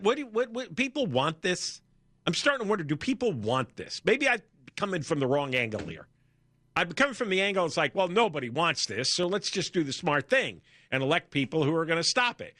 what, what, what, people want this? I'm starting to wonder. Do people want this? Maybe I'm coming from the wrong angle here. I'm coming from the angle. It's like, well, nobody wants this, so let's just do the smart thing and elect people who are going to stop it.